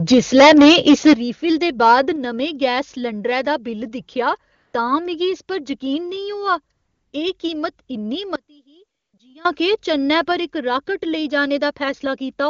जिसलै में इस रीफिल दे बाद नमें गैस सलैंडरै दा बिल दिक्खेआ तां मिगी इस पर जकीन नेईं होआ। एह् कीमत इन्नी के चन्नै पर इक राकेट लेई जाने दा फैसला कीता